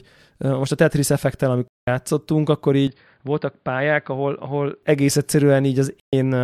most a Tetris effektel, amikor játszottunk, akkor így voltak pályák, ahol, ahol egész egyszerűen így az én